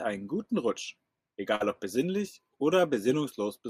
einen guten Rutsch, egal ob besinnlich oder besinnungslos